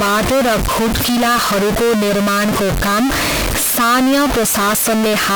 बाटो र खुट्किलाहरूको निर्माणको काम स्थानीय प्रशासनले